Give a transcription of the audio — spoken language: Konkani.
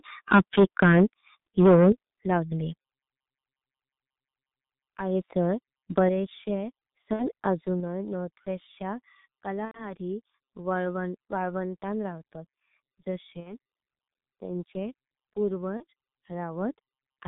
आफ्रिका। काण येंक लागले आयज बरेचशे सन आजुनय। नॉर्थवेस्ट च्या कालाहारी वाल्वन्ताण। रावतात जशे तेंचे पुर्वाच रावत